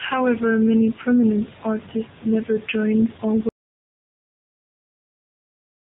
However, many prominent artists never joined or were